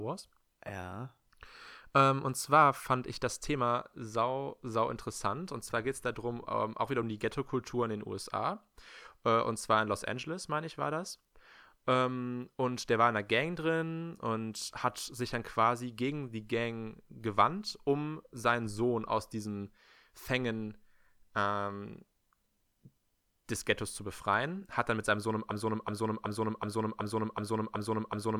Wars. Ja. Ähm, und zwar fand ich das Thema sau, sau interessant. Und zwar geht es darum, ähm, auch wieder um die Ghetto-Kultur in den USA. Äh, und zwar in Los Angeles, meine ich, war das. Ähm, und der war in einer Gang drin und hat sich dann quasi gegen die Gang gewandt, um seinen Sohn aus diesen Fängen ähm, des Ghettos zu befreien, hat dann mit seinem Sohn im